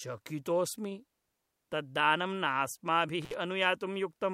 चकितोऽस्मि! तत् दानं नास्माभिः अनुयातुं युक्तम्।